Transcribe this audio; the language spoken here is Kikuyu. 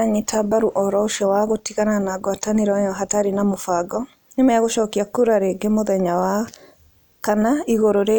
maranyita mbaru ũhoro wa gũtigana na ngwatanĩro ĩyo hatarĩ na mũbango, nĩ megũcokia kura rĩngĩ mũthenya wa Wakana igũrũ